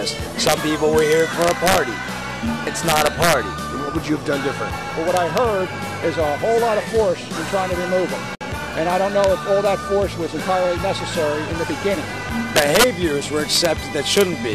Some people were here for a party. It's not a party. And what would you have done different? Well, what I heard is a whole lot of force in trying to remove them and I don't know if all that force was entirely necessary in the beginning. Behaviors were accepted that shouldn't be.